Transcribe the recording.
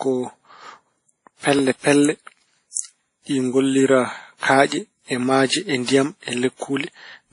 ko pelle. Ɗi ngollira kaaƴe e maaje e ndiyam e lekkuule